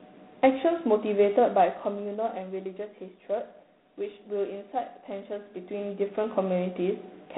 actions motivated by communal and religious history which will incite tensions between different communities